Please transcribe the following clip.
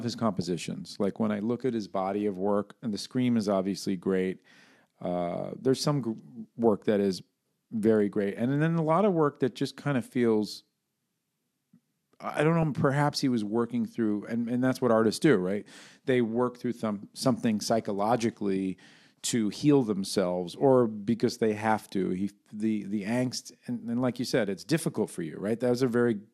his compositions. Like when I look at his body of work, and The Scream is obviously great. Uh, there's some g- work that is very great, and, and then a lot of work that just kind of feels. I don't know. Perhaps he was working through, and, and that's what artists do, right? They work through some something psychologically to heal themselves or because they have to. He, the the angst and, and like you said, it's difficult for you, right? That was a very